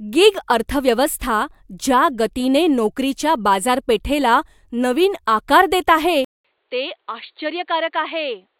Gig अर्थव्यवस्था ज्या गतीने नोकरीच्या बाजारपेठेला नवीन आकार देत आहे ते आश्चर्यकारक आहे.